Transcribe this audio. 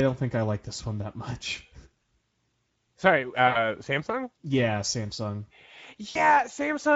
don't think I like this one that much. Sorry, uh Samsung? Yeah, Samsung. Yeah, Samsung